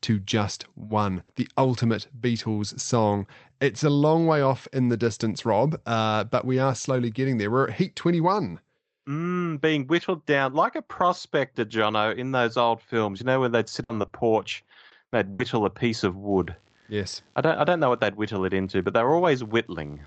to just one, the ultimate Beatles song. It's a long way off in the distance, Rob, uh, but we are slowly getting there. We're at Heat 21. Mm, being whittled down like a prospector, Jono, in those old films. You know, when they'd sit on the porch and they'd whittle a piece of wood. Yes. I don't, I don't know what they'd whittle it into, but they were always whittling. Is